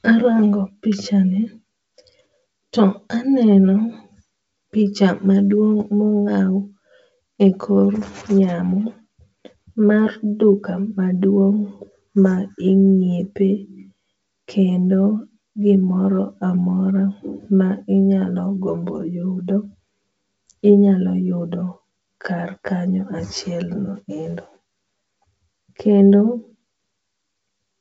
arango picha ni, to aneno picha maduong' mong'aw ekor yamo mar duka maduong' mar ing'iepe kendo gimoro amora ma inyalo gombo yudo inyalo yudo kar kanyo achiel no endo. Kendo